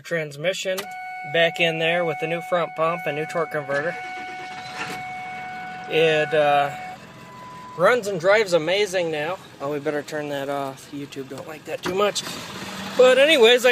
transmission back in there with the new front pump and new torque converter. It uh, runs and drives amazing now. Oh, we better turn that off. YouTube don't like that too much. But anyways, I